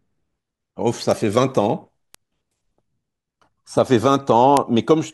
oh, ça fait 20 ans. Ça fait 20 ans, mais comme je